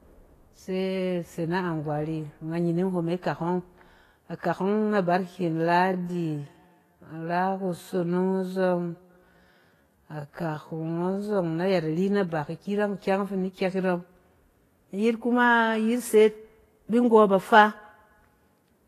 se ase na angwari a ngannyining ho e kak ↄng. Allak ↄng na barkin ladi a ra kusonong a zↄng. akak ↄng azↄng na yɛt ari na bak iyit ↄng kyɛng ↄng fin di kyɛk yit ↄng. Iyit kuma, iyit se yit bin nggↄ bafas.